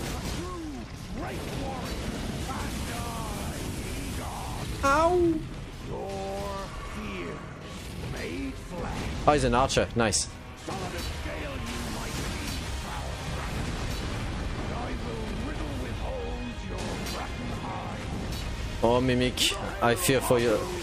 Ow! Oh, he's an archer. Nice. Oh, Mimic, I fear for you.